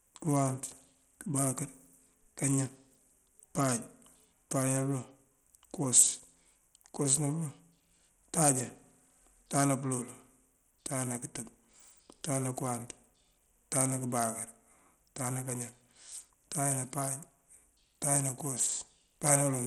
kёwáanţ, kёbáakёr, kañan, páaj, páaj ná pёloŋ, kёwas, kёwas ná pёloŋ, untáajá, untáajá ná pёloolan, untáajá ná kёtёb, untáajá ná kёwáanţ, untáajá ná kёbáakёr, untáajá ná kañan, untáajá ná páaj, untáajá ná páaj ná pёloŋ,